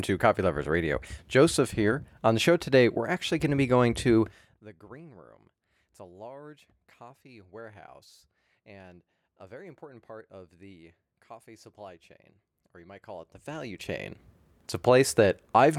to Coffee Lovers Radio. Joseph here. On the show today, we're actually going to be going to the Green Room. It's a large coffee warehouse and a very important part of the coffee supply chain, or you might call it the value chain. It's a place that I've